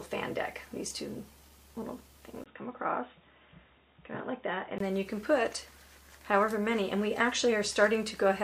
fan deck. These two little things come across, come out like that, and then you can put however many. And we actually are starting to go ahead